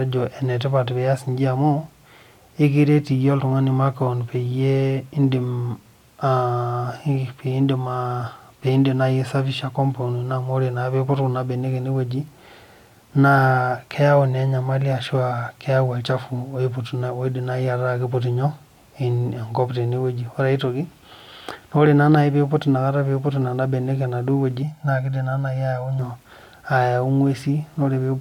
atejo enetipat pias eji amu ekiret iyie oltung'ani makeon midim aisafisha compound eno amu ore naa peiput Kuna mbenek enewueji naa keyau naa enyamali ashu keyau olchafu oidim naaji akuu kiput enewueji ore enkae ore naaji pee eiput Nena mbenek enewueji na kidim ayau ng'uesi ore peyau